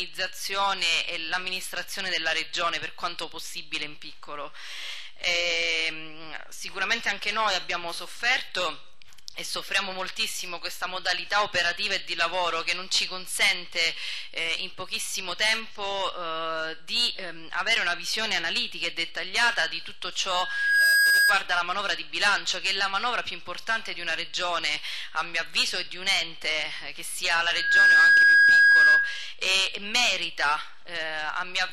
l'organizzazione e l'amministrazione della Regione per quanto possibile in piccolo. E, ehm, sicuramente anche noi abbiamo sofferto e soffriamo moltissimo questa modalità operativa e di lavoro che non ci consente eh, in pochissimo tempo eh, di ehm, avere una visione analitica e dettagliata di tutto ciò eh, che riguarda la manovra di bilancio, che è la manovra più importante di una regione, a mio avviso, e di un ente, eh, che sia la regione o anche più piccolo, e merita eh, a mio